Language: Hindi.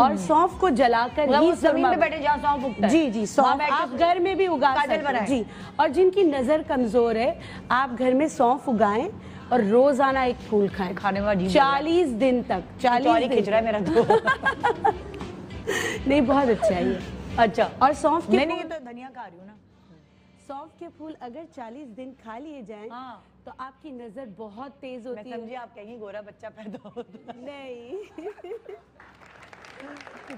और सौंफ को जलाकर मतलब ही सुरमा पे बैठे जहाँ सौंफ उगता है जी जी सौंफ आप घर में भी उगा सकते हैं जी और जिनकी नज़र कमज़ोर है आप घर में सौंफ उगाए और रोजाना एक फूल खाएं खाने वाली चालीस दिन तक चालीस खिचड़ा मेरा तो। नहीं बहुत अच्छा है ये अच्छा और सौंफ नहीं नहीं ये तो धनिया खा रही हूँ ना सौंफ के फूल अगर 40 दिन खा लिए जाएं हाँ। तो आपकी नजर बहुत तेज होती है समझिए आप कहेंगी गोरा बच्चा पैदा होता नहीं क्योंकि